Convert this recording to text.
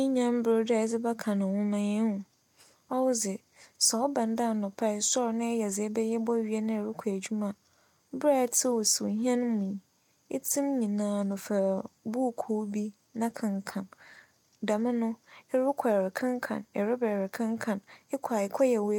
nnya mber dɛ ebɛkan nwoma yi ehu. ͻwo dze sɛ ͻba no dɛ anapa esoɛr na eyɛ dza ebɛyɛ nyinara wie na erobͻkͻ edwuma a, ber aetse wusu hɛn mu no, etse mu nyinaa no fa buukuu bi na kenkan. Dɛm no erokͻ a erekenkan, ereba a erekenkan, ekͻͻ a ekͻyɛ